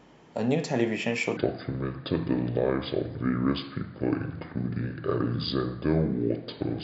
A New television Show documented The Lives of various People including Alexander Wolters